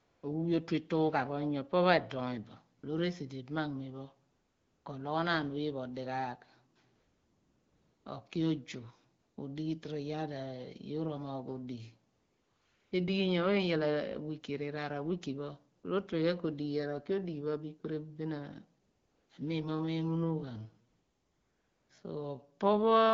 oghughi otu ituugha nyopo adoomy bo loor esi di ibam anmuny pho ko loghonaan oye pho dighaagh oki ozo toro iyaar di yoor omoogh adighi. Edighi nyopho iyal awiki or iraar awiia pho, ro/tue ghan ko adighi iyaar ro ki odighi piriph bin amem mo memunughan so opo pho